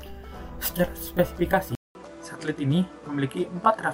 Secara spesifikasi, satelit ini memiliki empat